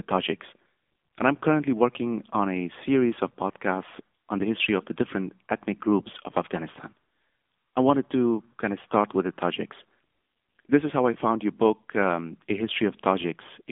Tajiks. And I'm currently working on a series of podcasts on the history of the different ethnic groups of Afghanistan. I wanted to kind of start with the Tajiks. This is how I found your book, um, A History of Tajiks,